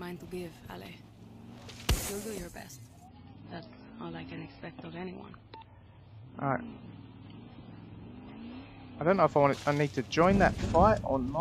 mine to give, Ale. you'll do your best. That's all I can expect of anyone. Alright. I don't know if I want to, I need to join that fight or not.